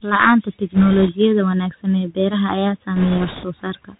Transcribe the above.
La'aanta tignoolajiyada wanaagsan ee beeraha ayaa saameeya wax soo saarka.